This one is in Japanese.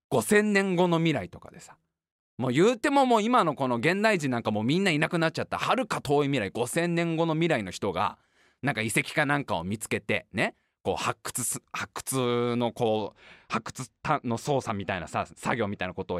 5,000年後の未来とかでさもう言うてももう今のこの現代人なんかもうみんないなくなっちゃったはるか遠い未来5,000年後の未来の人がなんか遺跡かなんかを見つけてねこう発掘発掘のこう発掘の操作みたいなさ作業みたいなことを